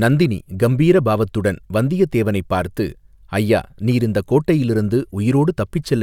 நந்தினி கம்பீர பாவத்துடன் வந்தியத்தேவனைப் பார்த்து ஐயா நீர் இந்தக் கோட்டையிலிருந்து உயிரோடு தப்பிச் செல்ல